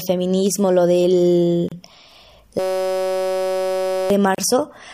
feminismo, lo de la de marzo,